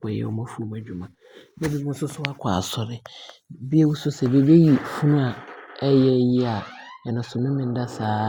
kɔ yɛ wɔn afuom nnwuma, ne bi mo nso so aakɔ asɔre. Bio nso, sɛ bɛɛyi funu a, aayɛɛ ayie a, ɛno nso memenda saa